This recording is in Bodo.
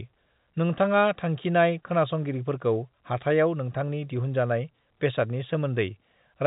नोंथाङा थांखिनाय खोनासंगिरिफोरखौ हाथाइआव नोंथांनि दिहुनजानाय बेसादनि सोमोन्दै